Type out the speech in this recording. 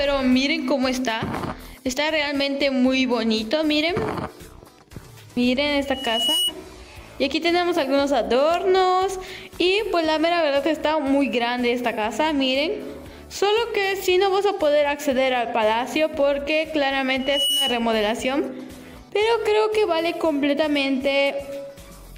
pero miren cómo está. Está realmente muy bonito, miren. Miren esta casa. Y aquí tenemos algunos adornos. Y pues la mera verdad está muy grande esta casa, miren. Solo que si no vas a poder acceder al palacio porque claramente es una remodelación. Pero creo que vale completamente